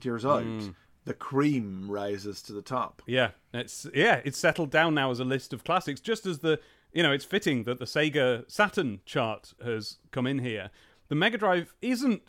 peters out, mm the cream rises to the top. Yeah, it's yeah, it's settled down now as a list of classics. Just as the you know, it's fitting that the Sega Saturn chart has come in here. The Mega Drive isn't